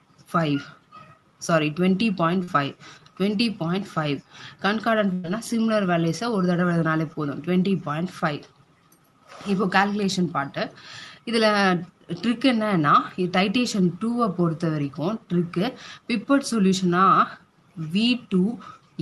five sorry twenty point five twenty point five concordant வேலைனா similar வேலேஸை ஒரு தடவை எழுதினாலே போதும் டுவெண்ட்டி பாயிண்ட் ஃபைவ் இப்போ கால்குலேஷன் பாட்டு இதில் ட்ரிக் என்னன்னா டைட்டேஷன் டூவை பொறுத்த வரைக்கும் ட்ரிக்கு பிப்பட் சொல்யூஷனாக வி டூ